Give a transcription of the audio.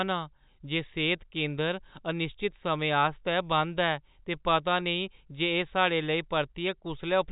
आं जे सेह्‌त केंदर अनिश्चत समें आस्तै बंद ऐ ते पता नेईं जे एह् साढ़े लेई परतियै कुसलै